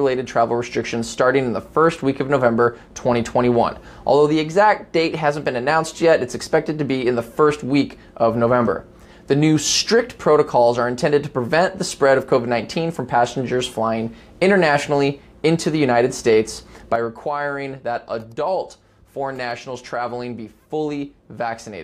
related travel restrictions starting in the first week of November 2021. Although the exact date hasn't been announced yet, it's expected to be in the first week of November. The new strict protocols are intended to prevent the spread of COVID 19 from passengers flying internationally into the United States by requiring that adult foreign nationals traveling be fully vaccinated.